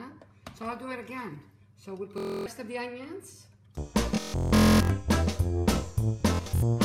that. So I'll do it again. So we put rest of the onions.